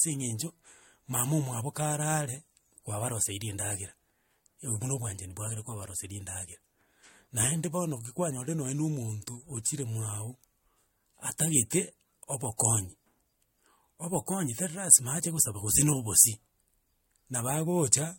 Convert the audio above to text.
ese eng'encho mama omwabo kare are, kwabaroseire endagera, obo na obwanchani bwagera kwabaroseria endagera. Naende bono ki kwanyorire nonya na omonto ochire mwago, atagete obokonyi, obokonyi tari lazima ache gosaba gose na obosie. Nabo agocha,